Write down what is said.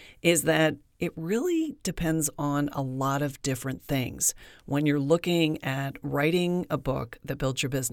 is that it really depends on a lot of different things when you're looking at writing a book that builds your business.